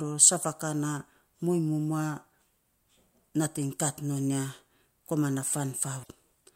ror saf ka na muiny mumua nating kat non ya, koman na fan faavot.